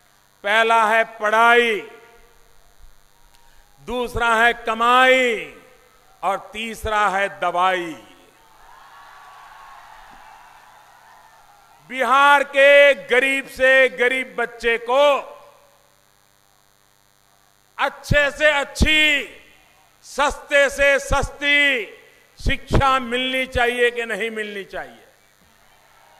पहला है पढ़ाई दूसरा है कमाई और तीसरा है दवाई बिहार के गरीब से गरीब बच्चे को अच्छे से अच्छी सस्ते से सस्ती शिक्षा मिलनी चाहिए कि नहीं मिलनी चाहिए